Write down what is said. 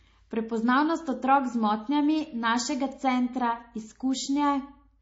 Prepoznavnost otrok z motnjami, našega centra, izkušnje ...